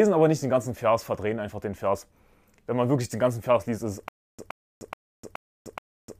Lesen aber nicht den ganzen Vers, verdrehen einfach den Vers wenn man wirklich den ganzen Vers liest, ist es